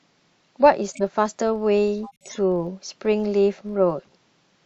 what is the fastest way to Springleaf Road